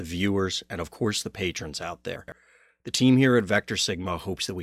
viewers, and of course the patrons out there. The team here at Vector Sigma hopes that we